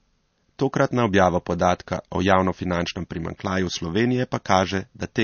Tokratna objava podatka o javnofinančnem primanjkljaju Slovenije pa kaže, da